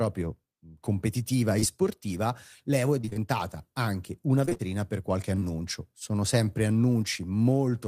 proprio competitiva e sportiva, l'Evo è diventata anche una vetrina per qualche annuncio. Sono sempre annunci molto